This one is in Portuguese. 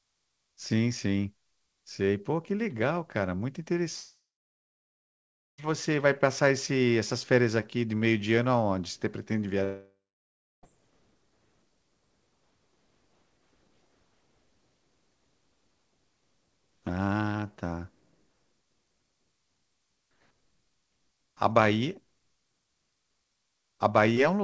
Sim, sim. Sei. Pô, que legal, cara. Muito interessante, você vai passar esse, essas férias aqui de meio de ano aonde? Você pretende viajar? Ah, tá. A Bahia, a Bahia é um